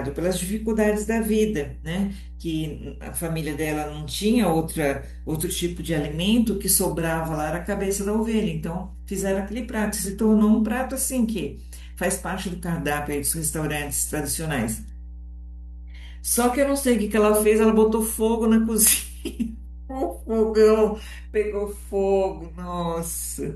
Pelas dificuldades da vida, né? Que a família dela não tinha outra, outro tipo de alimento, o que sobrava lá era a cabeça da ovelha. Então, fizeram aquele prato, se tornou um prato assim que faz parte do cardápio aí dos restaurantes tradicionais. Só que eu não sei o que que ela fez, ela botou fogo na cozinha. O fogão pegou fogo. Nossa,